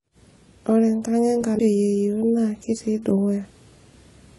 ore enkang' enkanashe yieyio naa kitii dukuya